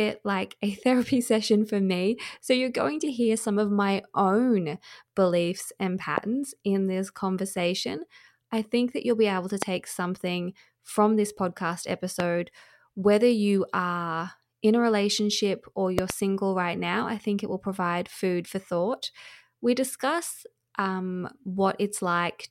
bit like a therapy session for me. So, you're going to hear some of my own beliefs and patterns in this conversation. I think that you'll be able to take something from this podcast episode, whether you are in a relationship or you're single right now. I think it will provide food for thought. We discuss um, what it's like